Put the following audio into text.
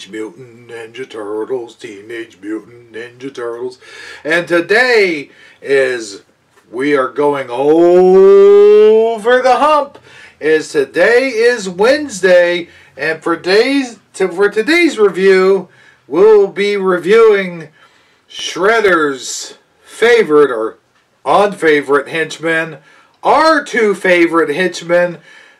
Mutant Ninja Turtles, Teenage Mutant Ninja Turtles. And today is, we are going over the hump, is today is Wednesday, and for, days, to, for today's review, we'll be reviewing Shredder's favorite or unfavorite henchmen, our two favorite henchmen,